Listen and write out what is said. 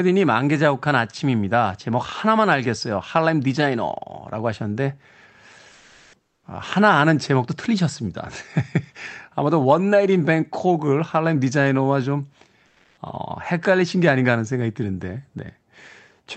테디님, 안개자욱한 아침입니다. 제목 하나만 알겠어요. 할렘 디자이너라고 하셨는데, 아, 하나 아는 제목도 틀리셨습니다. 아마도 원나잇 인 뱅콕을 할렘 디자이너와 좀 어, 헷갈리신 게 아닌가 하는 생각이 드는데, 네.